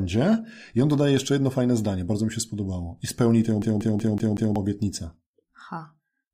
będzie i on dodaje jeszcze jedno fajne zdanie, bardzo mi się spodobało. I spełni tę, obietnicę. Ha.